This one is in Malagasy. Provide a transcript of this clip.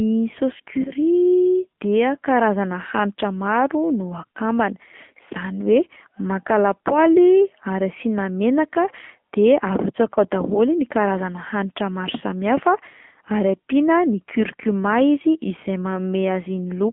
Ny saosy curry dia karazana hanitra maro no akambana izany hoe maka lapoaly ary asiana menaka de arotsaka ao daholo ny karazana hanitra maro samihafa ary ampiana ny curcuma izy izay manome azy iny